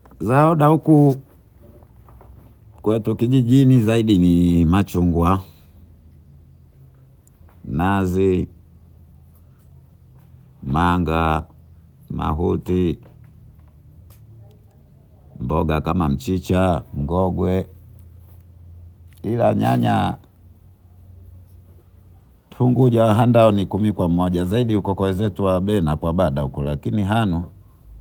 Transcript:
Zaoda huku kwetu kijijini zaidi ni machungwa nazi, manga, mahuti, mboga kama mchicha, ng'ogwe Ila nyanya tunguja wahandahu mikumi kwa mmoja zaidi huku kwa wenzetu wabena kwabada huko lakini hanu